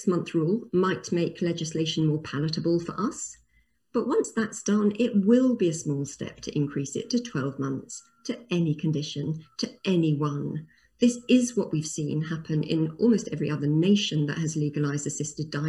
month rule might make legislation more palatable for us, but once that's done, it will be a small step to increase it to 12 months, to any condition, to anyone. This is what we've seen happen in almost every other nation that has legalized assisted